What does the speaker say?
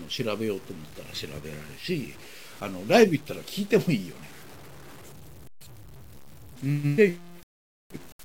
の、調べようと思ったら調べられるし、あの、ライブ行ったら聞いてもいいよね。で、